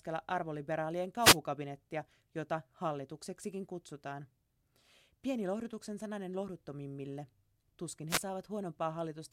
arvoliberaalien kauhukabinettia, jota hallitukseksikin kutsutaan. Pieni lohdutuksen sananen lohduttomimmille. Tuskin he saavat huonompaa hallitusta